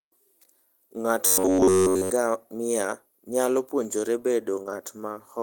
Ng'at mowuotho gi ngamia nyalo puonjore bedo ng'at ma